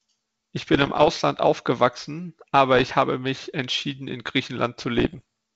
Ich bin im Ausland aufgewachsen, aber ich habe mich entschieden, in Griechenland zu leben.